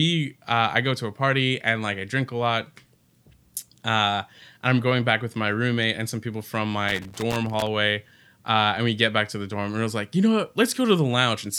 we uh, I go to a party and like I drink a lot. Uh, I'm going back with my roommate and some people from my dorm hallway. Uh, and we get back to the dorm, and I was like, you know what? Let's go to the lounge and